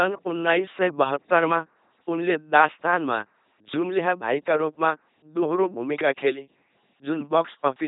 सन् उन्नाइस सय बहत्तरमा, उनले दास्तानमा जुम्ल्याहा भाइका रूपमा दोहोरो भूमिका खेले जुन बक्स